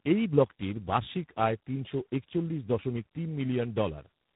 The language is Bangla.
এই ব্লগটির বার্ষিক আয় তিনশো একচল্লিশ দশমিক তিন মিলিয়ন ডলার